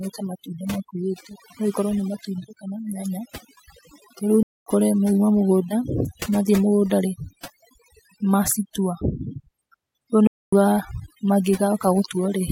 nĩ ta matunda makuĩte. No ĩkorwo nĩ matunda, kana nyanya. Ta rĩu ũkore mauma mũgũnda, mathiĩ mũgũnda rĩ, macitua. Ũyũ kuuga mangĩga ũka gũtua rĩ,